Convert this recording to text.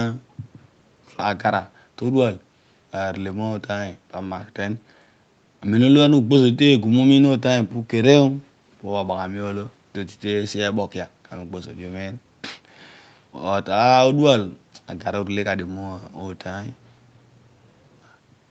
agara toduap arele motaany pe amagh den anen olo ana ugbo zodi tegum umiin otaany po kere oh, opo bho obaghami olo, odi, odi tesi ebokia kedio ana ugbo zodi unin, but todual agara orele gha dio motueny,